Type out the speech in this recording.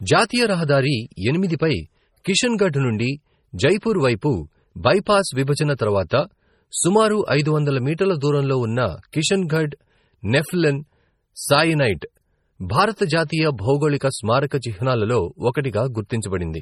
జాతీయ రహదారి ఎనిమిది పై కిషన్గఢ్ నుండి జైపూర్ వైపు బైపాస్ విభజన తర్వాత సుమారు ఐదు వందల మీటర్ల దూరంలో ఉన్న కిషన్గఢ్ నెఫలిన్ సాయనైట్ భారత జాతీయ భౌగోళిక స్మారక చిహ్నాలలో ఒకటిగా గుర్తించబడింది.